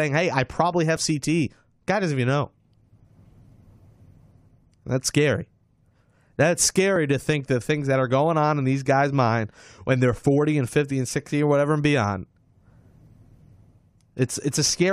saying, hey, I probably have CTE. Guy doesn't even know. That's scary. That's scary to think the things that are going on in these guys' mind when they're 40 and 50 and 60 or whatever and beyond. It's it's a scary